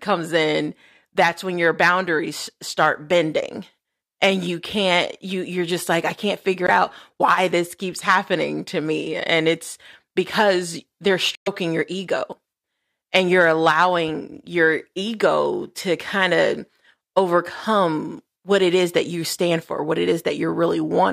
comes in, that's when your boundaries start bending and you can't you you're just like I can't figure out why this keeps happening to me and it's because they're stroking your ego and you're allowing your ego to kind of overcome what it is that you stand for, what it is that you're really wanting,